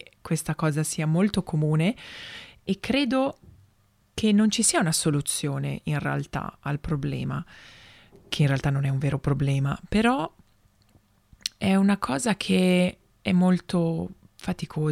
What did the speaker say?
questa cosa sia molto comune e credo che non ci sia una soluzione in realtà al problema, che in realtà non è un vero problema, però è una cosa che è molto faticosa